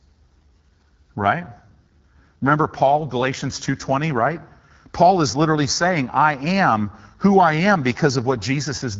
right? Remember Paul, Galatians 2:20, right? Paul is literally saying, I am who I am because of what Jesus has